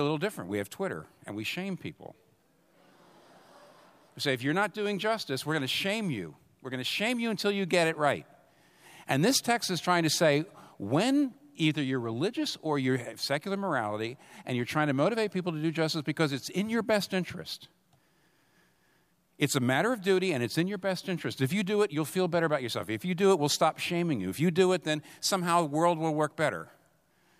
a little different. We have Twitter and we shame people. We say, if you're not doing justice, we're going to shame you. We're going to shame you until you get it right. And this text is trying to say when either you're religious or you have secular morality and you're trying to motivate people to do justice because it's in your best interest. It's a matter of duty and it's in your best interest. If you do it, you'll feel better about yourself. If you do it, we'll stop shaming you. If you do it, then somehow the world will work better.